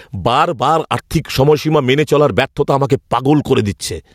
বারবার আর্থিক সময়সীমা মেনে চলার ব্যর্থতা আমাকে পাগল করে দিচ্ছে।